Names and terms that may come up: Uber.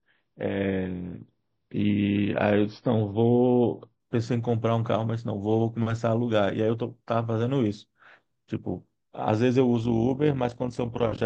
é, e aí eu disse, não, vou, pensei em comprar um carro, mas não, vou começar a alugar. E aí eu tô, tava fazendo isso. Tipo, às vezes eu uso o Uber, mas quando são projetos